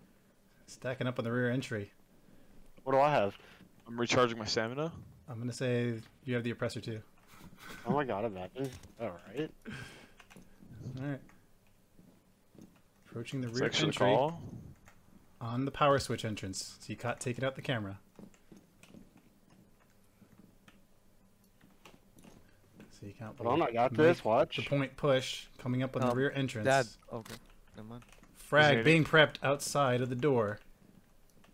stacking up on the rear entry. What do I have? I'm recharging my stamina. I'm gonna say you have the Oppressor too. oh my god, imagine. All right. All right. Approaching the rear entry. Call. On the power switch entrance, Zcot taking out the camera. So you can't. Hold on, I got this. Watch. The point push coming up on oh, the rear entrance. Dad. Okay. Oh, Never mind. Frag being prepped outside of the door.